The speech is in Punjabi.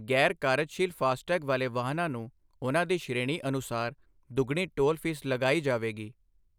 ਗ਼ੈਰ ਕਾਰਜਸ਼ੀਲ ਫਾਸਟਟੈਗ ਵਾਲੇ ਵਾਹਨਾਂ ਨੂੰ ਉਨ੍ਹਾਂ ਦੀ ਸ਼੍ਰੇਣੀ ਅਨੁਸਾਰ ਦੁੱਗਣੀ ਟੋਲ ਫੀਸ ਲਗਾਈ ਜਾਵੇਗੀ